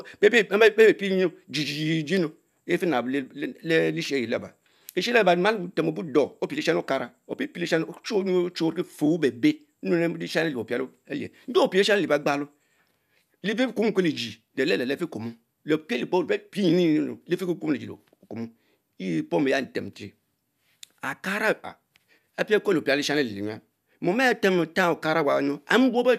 bie pie pie mi jie jie emu beh bee lejre eyee be make, eshelaba, eshelabamale utem obueh dor opielesham okara, opie pie leshami enyi olhuwe, onke fewe bebeh emi lesham eluo opiale eye. nde opie bekpalo lepielebo lefikrmko nuu yea pom ya ntem cwe akara aha awh pukuel leh pia lesham alie lieh nyam, mom ehh tarrh tarrh okara owa